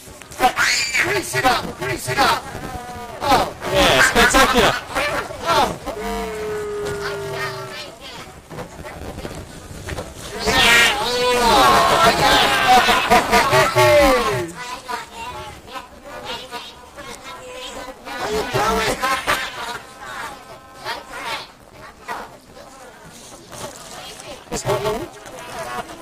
it you. Oh.